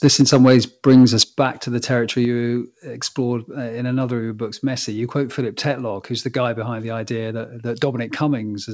this in some ways brings us back to the territory you explored uh, in another of your books, Messy. You quote Philip Tetlock, who's the guy behind the idea that, that Dominic Cummings has